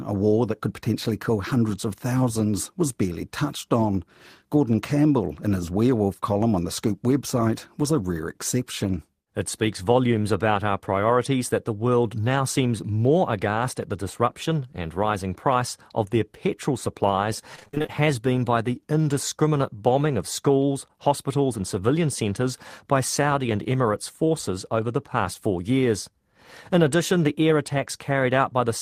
a war that could potentially kill hundreds of thousands, was barely touched on. Gordon Campbell, in his werewolf column on the Scoop website, was a rare exception. It speaks volumes about our priorities that the world now seems more aghast at the disruption and rising price of their petrol supplies than it has been by the indiscriminate bombing of schools, hospitals, and civilian centres by Saudi and Emirates forces over the past four years. In addition, the air attacks carried out by the